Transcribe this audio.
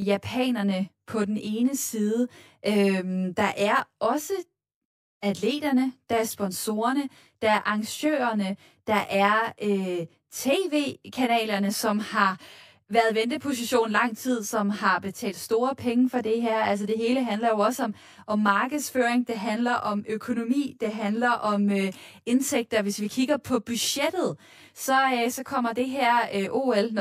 japanerne på den ene side. Øh, der er også atleterne, der er sponsorerne, der er arrangørerne, der er øh, tv-kanalerne, som har øh, været venteposition lang tid, som har betalt store penge for det her. Altså det hele handler jo også om, om markedsføring, det handler om økonomi, det handler om øh, indtægter. Hvis vi kigger på budgettet, så, øh, så kommer det her øh, OL, når